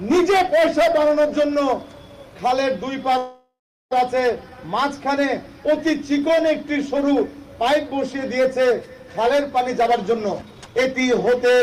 নিজে পয়সা বানানোর জন্য খালের দুই পার আছে মাঝখানে অতি চিকন একটি সরু পাইপ বসিয়ে দিয়েছে খালের পানি যাবার জন্য এটি হতে